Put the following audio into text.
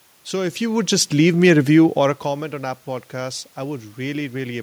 So if you would just leave me a review or a comment on Apple Podcasts, I would really, really